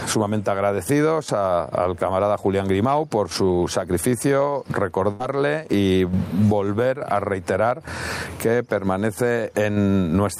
sumamente agradecidos al camarada Julián Grimau por su sacrificio, recordarle y volver a reiterar que permanece en nuestra